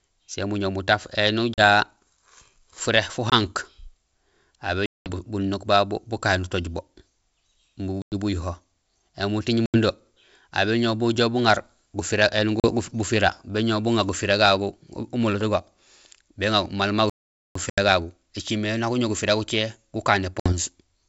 sén buñoow mutaaf éni ujaa furé fahank, aw béñoow bununuk babu bukahéén utooj bo umbo buyuho; éni muting mondo, aw béñoow bujoow buŋaar gufira, éni bufira, béñoow buŋar gufira gagu umulut go, béŋa maal ma gufira gagu écimé nak uñoow gufira gucéé gukaan éponge.